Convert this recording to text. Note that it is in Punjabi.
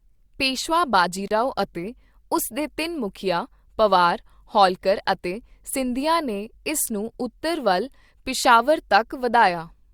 ਪੇਸ਼ਵਾ ਬਾਜੀਰਾਓ ਅਤੇ ਉਸ ਦੇ ਤਿੰਨ ਮੁਖੀਆਂ, ਪਵਾਰ, ਹੋਲਕਰ ਅਤੇ ਸਿੰਧੀਆ ਨੇ ਇਸ ਨੂੰ ਉੱਤਰ ਵੱਲ ਪਿਸ਼ਾਵਰ ਤੱਕ ਵਧਾਇਆ।